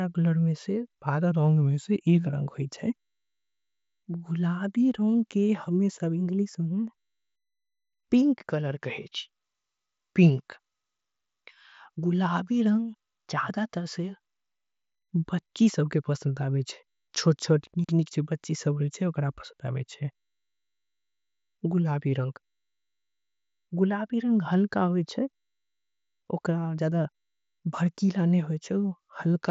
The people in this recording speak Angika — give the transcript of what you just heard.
रंग में से एक रंग होइए छे। गुलाबी रंग के इंग्लिश में पिंक कलर कहे छे। गुलाबी रंग ज्यादातर बच्ची सब के पसंद आवे छे। छोट छोट निक निक बच्ची जो होय छे ओकरा। के पसंद आवे छे गुलाबी रंग हल्का